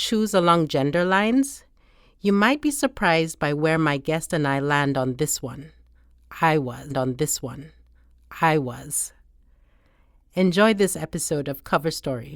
choose along gender lines? You might be surprised by where my guest and I land on this one. I was. Enjoy this episode of Cover Story